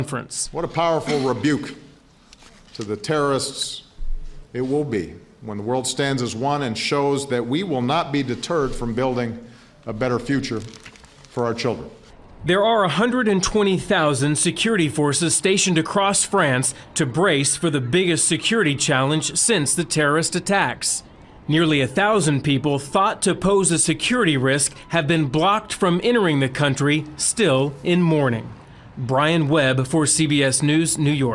conference. What a powerful rebuke to the terrorists it will be when the world stands as one and shows that we will not be deterred from building a better future for our children. There are 120,000 security forces stationed across France to brace for the biggest security challenge since the terrorist attacks. Nearly a thousand people thought to pose a security risk have been blocked from entering the country, still in mourning. Brian Webb for CBS News, New York.